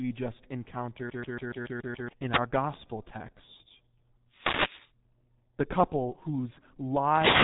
we just encountered in our gospel text. The couple whose lives are